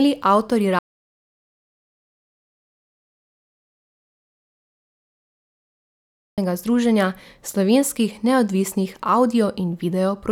avtorji interesnega združenja slovenskih neodvisnih avdio in video